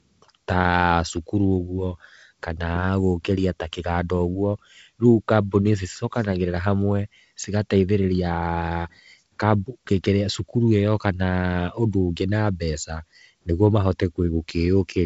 ta cukuru ũguo, kana gũkĩria ta kĩganda ũguo. Rĩu kambuni ici, cicokanagĩrĩra hamwe, cigateithĩrĩria kĩrĩa cukuru ĩyo kana ũndũ ũngĩ na mbeca, nĩguo mahote gũkĩyũkĩria.